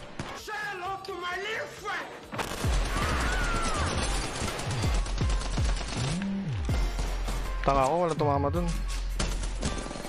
to my little friend. Tanga ko, walang tumama dun.